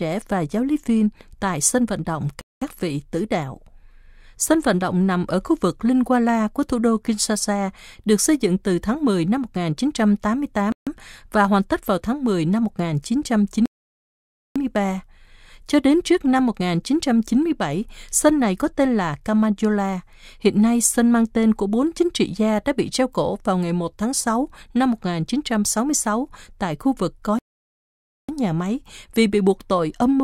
trẻ và giáo lý viên tại sân vận động các vị tử đạo. Sân vận động nằm ở khu vực Linguala của thủ đô Kinshasa, được xây dựng từ tháng 10 năm 1988 và hoàn tất vào tháng 10 năm 1993. Cho đến trước năm 1997, sân này có tên là Camargola. Hiện nay, sân mang tên của bốn chính trị gia đã bị treo cổ vào ngày 1 tháng 6 năm 1966 tại khu vực có nhà máy vì bị buộc tội âm